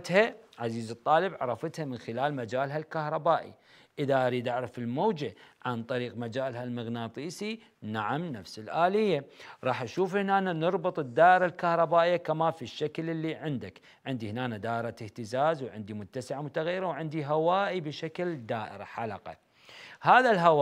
عزيزي الطالب عرفتها من خلال مجالها الكهربائي إذا أريد أعرف الموجة عن طريق مجالها المغناطيسي نعم نفس الآلية راح أشوف هنا نربط الدائرة الكهربائية كما في الشكل اللي عندك عندي هنا دائرة اهتزاز وعندي متسعة متغيرة وعندي هوائي بشكل دائرة حلقة هذا